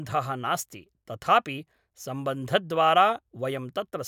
नास्ति तथापि संबन्धद्वारा वयं तत्र